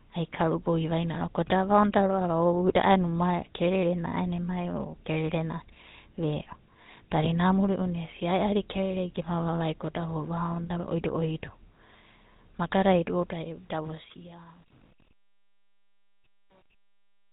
ikarubou ivainai ro'ava ko da avaonoda ro'ava o uida a'aena kererena a'aenanai emaiva ko kererena ve'o. Badina amuri'una esia ae'adi kererena gema vavaia ko da vovaonida oido oido makada iduda da vosiau, voruia